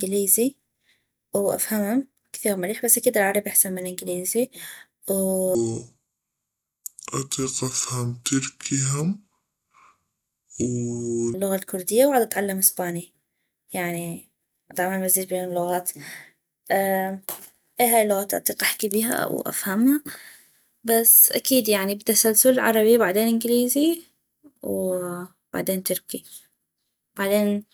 انكليزي وافهمم كثيغ مليح بس اكيد العربي احسن من الإنكليزي واطيق افهم تركي هم... واللغة الكردية وعدتعلم اسباني يعني عدعمل مزيج بين اللغات اي هاي اللغات الي اطيق احكي بيها وافهما بس أكيد يعني بالتسلسل عربي وبعدين انكليزي وبعدين تركي وبعدين